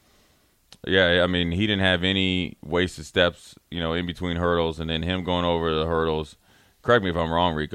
yeah, I mean, he didn't have any wasted steps, you know, in between hurdles, and then him going over the hurdles correct me if I'm wrong, Rico.